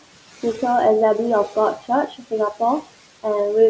Bethel Assembly of God Church Singapore and